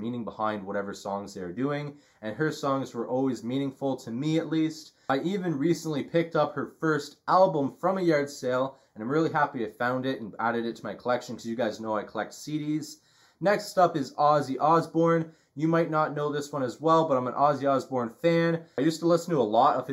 meaning behind whatever songs they're doing, and her songs were always meaningful to me at least. I even recently picked up her first album from a yard sale, and I'm really happy I found it and added it to my collection because you guys know I collect CDs. Next up is Ozzy Osbourne. You might not know this one as well, but I'm an Ozzy Osbourne fan. I used to listen to a lot of